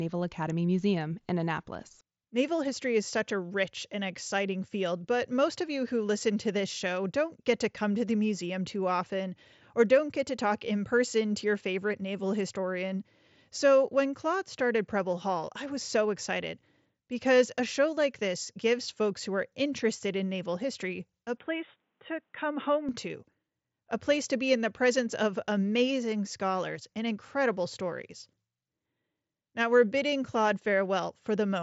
Naval Academy Museum in Annapolis. Naval history is such a rich and exciting field, but most of you who listen to this show don't get to come to the museum too often or don't get to talk in person to your favorite naval historian. So when Claude started Preble Hall, I was so excited because a show like this gives folks who are interested in naval history a place to come home to a place to be in the presence of amazing scholars and incredible stories. Now we're bidding Claude farewell for the